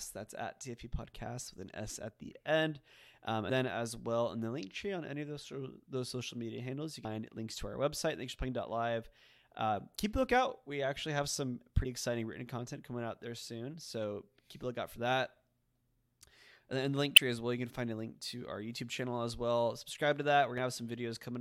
That's at TFP Podcast with an S at the end. Um, and then as well in the link tree on any of those those social media handles, you find links to our website, linksplane.live. Uh, keep a lookout. We actually have some pretty exciting written content coming out there soon. So keep a lookout for that. And then in the link tree as well, you can find a link to our YouTube channel as well. Subscribe to that. We're going to have some videos coming